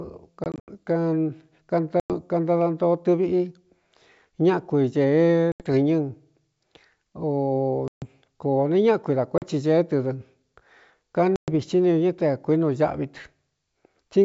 kaꞌntadantoo tɨviꞌi ñákui cēé tɨ̄ñɨ́ o kō neé ñákui dā kuétsi ñeé tɨ dɨ kaneé vitsí ne ūñɨ́ teakuínu ñáꞌví tɨ tsí